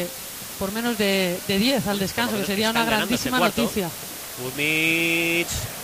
por menos de, 10 al descanso, que sería una este grandísima noticia.